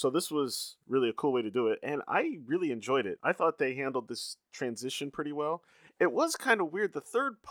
So this was really a cool way to do it, and I really enjoyed it. I thought they handled this transition pretty well. It was kind of weird. The third